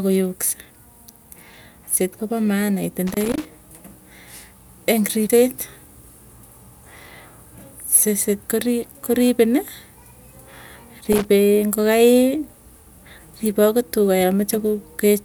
yoksa. Seset kopa maana itindoi eng ripset, seset koripini ripee ngokaik ripee akot tugaa yameche